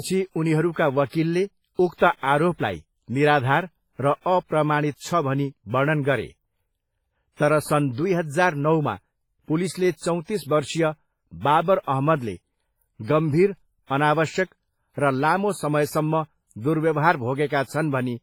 उनीहरूका वकिलले उक्त आरोपलाई 'निराधार र अप्रमाणित' छ भनी वर्णन गरे तर सन् दुई हजार नौमा पुलिसले चौँतिस बर्षीय बाबर अहमदले 'गम्भीर, अनावश्यक र लामो समयसम्म' दुर्व्यवहार भोगेका छन् भनी